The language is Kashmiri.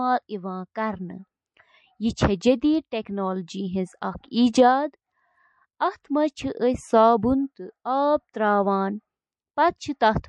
ویئر تہٕ کٹلری پٲنۍ پانے صاف کرنہٕ خٲطرٕ استعمال چھِ یِوان کرنہٕ۔ ڈش واشرٕچ بنیٲدی کٲم چھِ برتن، برتن، شیشہِ ہٕنٛدۍ سامان تہٕ